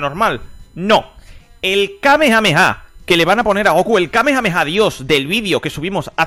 normal? No, el Kamehameha que le van a poner a Goku, el Kamehameha Dios del vídeo que subimos hace